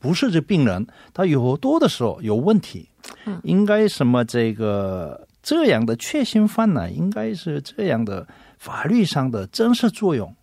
不是这病人，他有多的时候有问题，应该什么这个这样的确信犯呢，应该是这样的法律上的真实作用